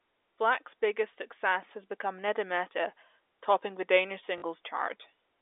Blak's biggest success has become "Nede mette" topping the Danish singles chart.